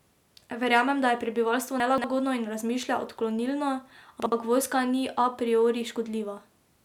Verjamem, da je prebivalstvu nelagodno in razmišlja odklonilno, ampak vojska ni a priori škodljiva.